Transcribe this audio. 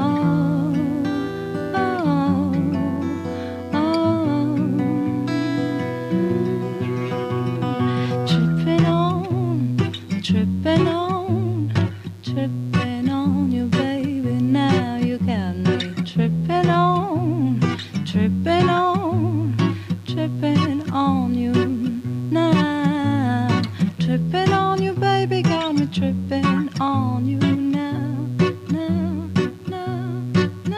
tripping on you now.